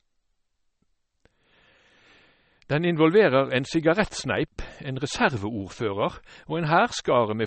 Den involverer en sigarettsneip, en reserveordfører og en hærskare med